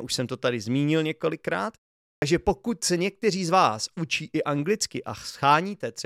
už jsem to tady zmínil několikrát, takže pokud se někteří z vás učí i anglicky a scháníte